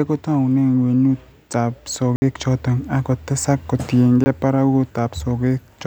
kotoune ng'wenyut ap sogeek chotok, ak kotesak kotokyigei barakutap sogeek